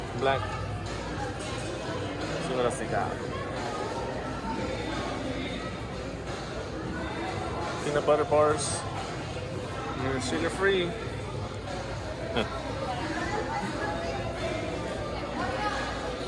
black. See what else they got. Peanut butter bars. You're sugar free.